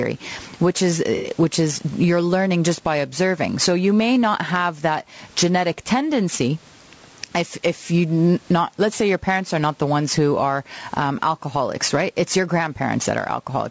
theory which is which is you're learning just by observing. So you may not have that genetic tendency if if you not let's say your parents are not the ones who are um, alcoholics, right? It's your grandparents that are alcoholics,